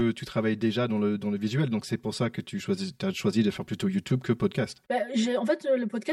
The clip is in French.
tu travailles déjà dans le, visuel. Donc c'est pour ça que tu as choisi de faire plutôt YouTube que podcast. Bah, en fait, le podcast,